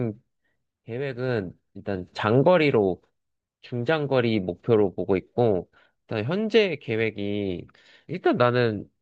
계획은 일단 장거리로, 중장거리 목표로 보고 있고, 일단 현재 계획이, 일단 나는